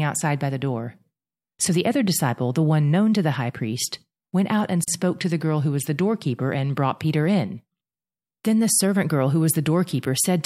outside by the door. So the other disciple, the one known to the high priest, went out and spoke to the girl who was the doorkeeper and brought Peter in. Then the servant girl who was the doorkeeper said